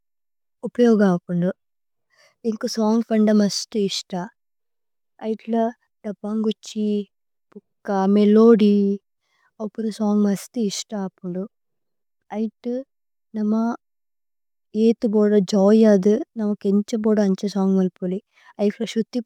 ഉപ്യോഗ ഹപുന്ദു ഏന്കുവ്। സോന്ഗ് പന്ദമ് അസ്തു ഇശ്ത ഐത്ല ദബന്ഗുഛി। പുക്ക മേലോദി അപുര് സോന്ഗ് അസ്തു ഇശ്ത ഹപുന്ദു। ഐതു നമ ഏതു ബോദു ജോയ ധു। നമ കേന്ഛ ബോദു ഏന്ഛ സോന്ഗ് മല്പുലി ഐത്ല। ശുഥി